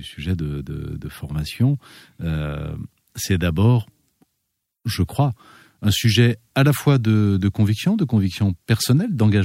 sujet de, formation, euh, c'est d'abord, je crois, un sujet à la fois de conviction, de conviction personnelle,